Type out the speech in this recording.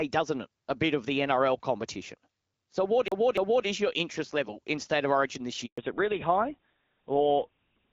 doesn't it, a bit of the NRL competition. So, what is your interest level in State of Origin this Is it really high or low?